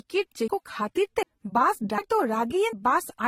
ticket checker ᱠᱚ ᱠᱷᱟᱹᱛᱤᱨ ᱛᱮ ᱵᱟᱥ ᱰᱨᱟᱭᱵᱷᱟᱨ ᱫᱚ ᱨᱟᱹᱜᱤ ᱵᱟᱥ